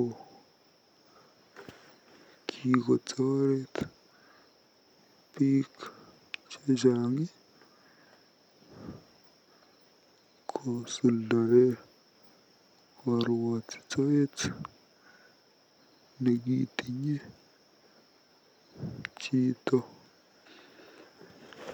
kikotoret biik chechang kosoldae koruotitoet nekitinye chito.